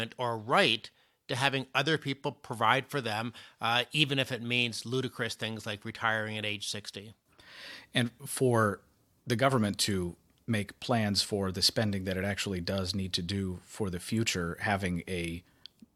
or right to having other people provide for them, uh, even if it means ludicrous things like retiring at age 60. And for the government to make plans for the spending that it actually does need to do for the future, having a